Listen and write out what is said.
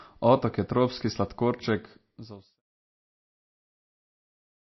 Otok je tropski sladkorček za vse miru željne užitkarje.